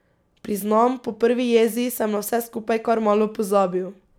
Priznam, po prvi jezi sem na vse skupaj kar malo pozabil.